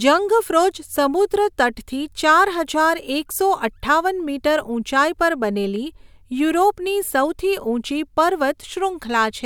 Jungfraujoch સમુદ્ર તટથી ચાર હજાર એકસો અઠ્ઠાવન મીટર ઊંચાઈ પર બનેલી યુરોપની સૌથી ઊંચી પર્વત શ્રૃંખલા